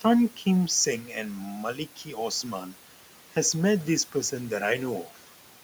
Tan Kim Seng and Maliki Osman has met this person that I know of